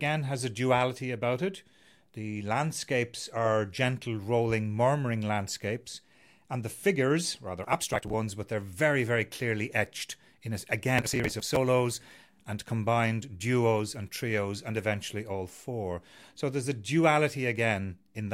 again has a duality about it. The landscapes are gentle, rolling, murmuring landscapes, and the figures, rather abstract ones, but they're very, very clearly etched in a, again a series of solos and combined duos and trios and eventually all four. So there's a duality again in